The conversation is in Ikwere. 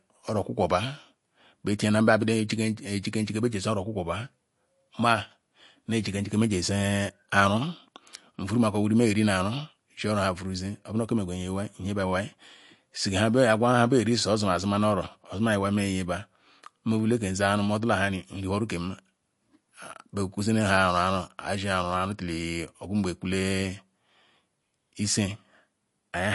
kwokwo ba ba tiyam bem fikenjik beti ezie oro okwukwo ba ma mjikendike mjieezkara mwru meko nwere meri nu ara n voruneko vuru zie ngweya iheal nye ba iwal nha bz v sor zi nu oro ozi iwai mo nyk ba kziveru modela n ha zi oru mo ru aru tw kwala ise